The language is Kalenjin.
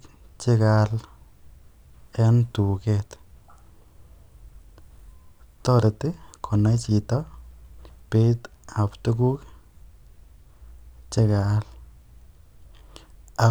chekaal en tuget toreti konai chito beitab tukuk chekaal